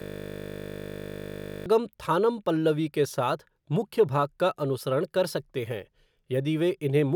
रागम थानम पल्लवी के साथ मुख्य भाग का अनुसरण कर सकते हैं, यदि वे इन्हे